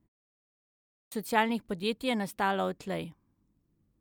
socialnih podjetij je nastalo odtlej?